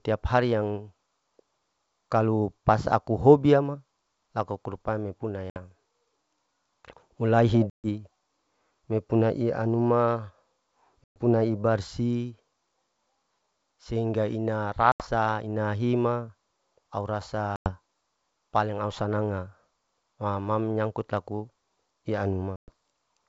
setiap hari yang kalu pas aku hobi ya ma aku rupae me puna ya, mulai hidi mepuna ianu ma, mepunai barsi sehingga ina rasa, ina hima au rasa paling au sanangnga, aa ma menyangkut laku ianu ma.